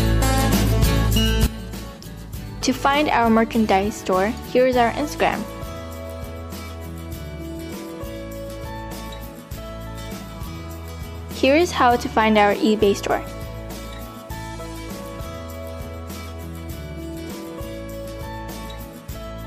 To find our merchandise store, here is our Instagram. Here is how to find our eBay store.